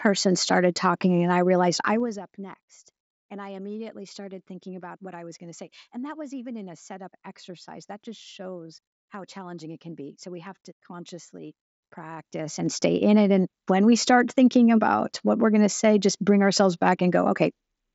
person started talking and I realized I was up next. And I immediately started thinking about what I was going to say. And that was even in a setup exercise. That just shows how challenging it can be. So we have to consciously practice and stay in it. And when we start thinking about what we're going to say, just bring ourselves back and go, okay,